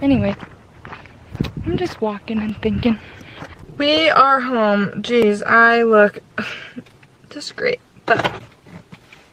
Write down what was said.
Anyways, I'm just walking and thinking. We are home. Jeez, I look just great. But,